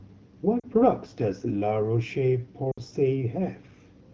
what products does La Roche Porsay have